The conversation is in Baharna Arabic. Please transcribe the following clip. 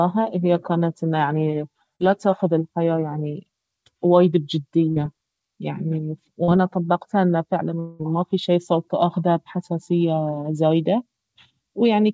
إياها اهي كانت انه يعني لا تأخذ الحياة يعني وايد بجدية يعني وانا طبقتها انه فعلا ما في شي صرت اخذه بحساسية زايدة ويعني